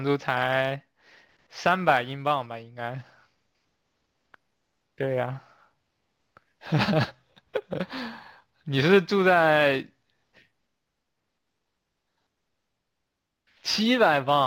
租才三百英镑吧，应该。对呀，你是住在七百镑，